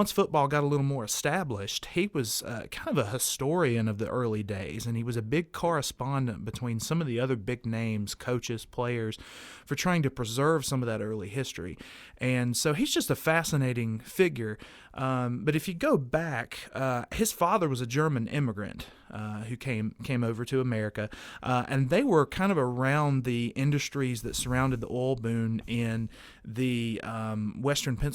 once football got a little more established, he was uh, kind of a historian of the early days, and he was a big correspondent between some of the other big names, coaches, players, for trying to preserve some of that early history. And so he's just a fascinating figure. Um, but if you go back, uh, his father was a German immigrant uh, who came came over to America, uh, and they were kind of around the industries that surrounded the oil boom in the um, western